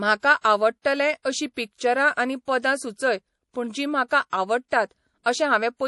म्हाका आवडटले अशीं पिक्चरां आनी पदां सुचय पूण जीं म्हाका आवडटात अशें हांवें